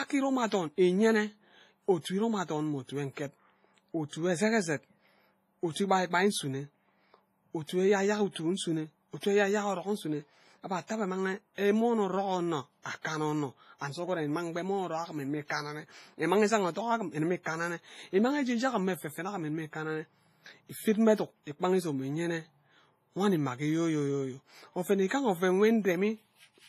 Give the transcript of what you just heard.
kake irom athon inyene otu irom athon mme otu nwo nked otu ezek ezek otu igbai igbai nsunz otu eyeyak utu nsunne otu eyeyak orok nsunne abhe atah abhe amang emon orok onno akana onno sughuren imang gban emon orok agim igimi kanna nne imang izanga odak agim igimi ikana mme imang ejeje agim mme efefene agim gimi ikana ufed mme eduk ikpanga izom inyen wani mma ghe yoyoyo oven igaha oven nwo ndem